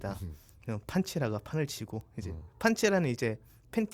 판치라가 판을 치고 이제 판치라는 이제